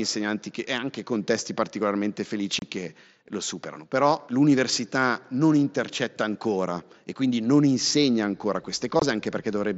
insegnanti che, e anche contesti particolarmente felici che lo superano. Però l'università non intercetta ancora e quindi non insegna ancora queste cose, anche perché dovrebbe